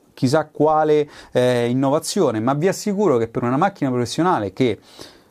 chissà quale eh, innovazione, ma vi assicuro che per una macchina professionale che